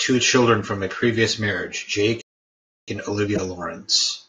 two children from a previous marriage, Jake and Olivia Lawrence.